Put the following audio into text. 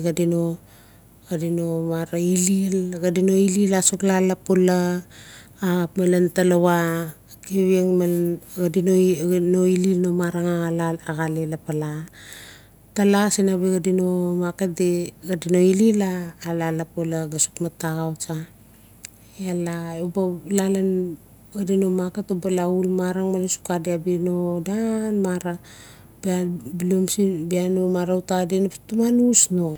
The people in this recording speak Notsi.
xadi no mara ilil xadi no ilil asuk la lapula axap malen talawa kavieng xadino ilil no marang a la lapala tala sin abia xadi no market di xadi no ilil ala lapula asuk mat axau tsa u ba la lan xadi no makef uba la uul mara una suk adi abia no dan mara bia bilum uta adi naba tuman us no